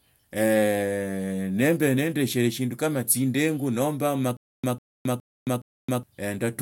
nombe nende sindu singa tsindengu nomba amakanda